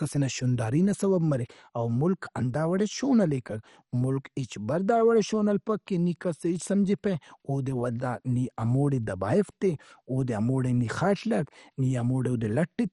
ئسے ن شونداری نا سوب مریک او ملک ہندا وڑئے شون ہلیکک۔ ملک ہچ بر داوڑئے شون ہلپک کہ نی کس ئے ہچ سمجھپہ۔ اودے ولدا نی ہموڑے دبائف تہِ، اودے ہموڑےنی خڷک، نی ہموڑے اودے لٹھ